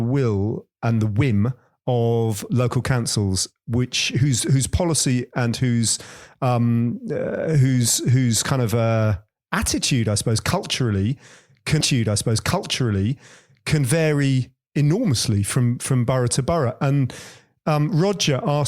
will and the whim of local councils, which whose whose policy and whose um, uh, whose whose kind of uh, attitude, I suppose, culturally, can vary enormously from from borough to borough. And um, Roger asks